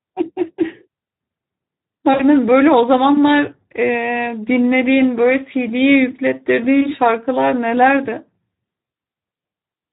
Aynen böyle o zamanlar e, dinlediğin böyle CD'ye yüklettirdiğin şarkılar nelerdi?